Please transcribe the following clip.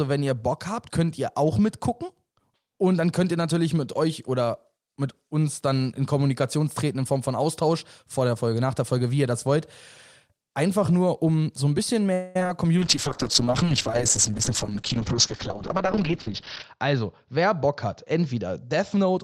wenn ihr Bock habt, könnt ihr auch mitgucken. Und dann könnt ihr natürlich mit euch oder mit uns dann in Kommunikation treten in Form von Austausch, vor der Folge, nach der Folge, wie ihr das wollt. Einfach nur, um so ein bisschen mehr Community-Faktor zu machen. Ich weiß, es ist ein bisschen von Kino Plus geklaut, aber darum geht's nicht. Also, wer Bock hat, entweder Death Note